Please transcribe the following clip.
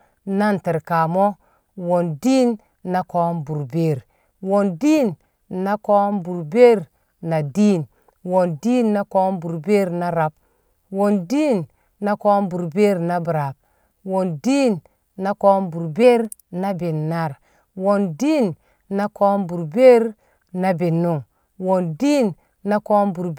na nTi̱rkamo. Wo̱n diin na ko̱o̱m- burbeer. Wo̱n diin na ko̱o̱m- burbeer na diin. Wo̱n diin na ko̱o̱m- burbeer na rab. Wo̱n diin na ko̱o̱m- burbeer na biraab. Wo̱n diin na ko̱o̱m- burbeer na binnaar. Wo̱n diin na ko̱o̱m- burbeer na bi̱nnṵng. Wo̱n diin na ko̱o̱m- burbeer